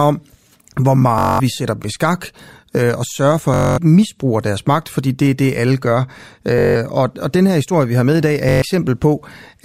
om, hvor meget vi sætter dem i skak, øh, og sørge for, ikke misbruger deres magt, fordi det er det, alle gør. Øh, og, og den her historie, vi har med i dag, er eksempel på,